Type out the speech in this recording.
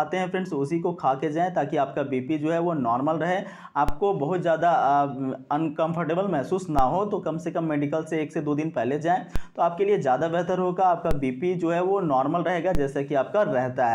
खाते हैं फ्रेंड्स उसी को खा के जाएँ ताकि आपका बीपी जो है है वो नॉर्मल रहे आपको बहुत ज़्यादा अनकंफर्टेबल महसूस ना हो तो कम से कम मेडिकल से एक से दो दिन पहले जाएं तो आपके लिए ज़्यादा बेहतर होगा आपका बीपी जो है वो नॉर्मल रहेगा जैसे कि आपका रहता